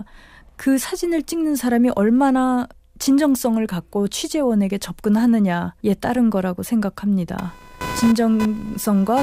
그 사진을 찍는 사람이 얼마나 진정성을 갖고 취재원에게 접근하느냐에 따른 거라고 생각합니다. 진정성과